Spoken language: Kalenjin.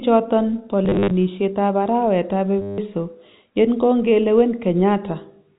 choton bo lewenisiet ab arawet ab Epeeso yeny konge lewen Kenyatta